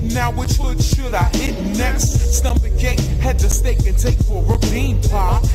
now, which hood should I hit next? Stomach ache, head to stake and take for a bean pie.